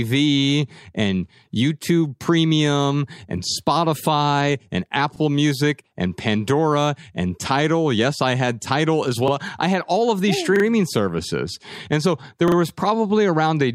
TV and YouTube Premium and Spotify and Apple Music and Pandora and Tidal. Yes, I had Tidal as well. I had all of these streaming services. And so there was probably around a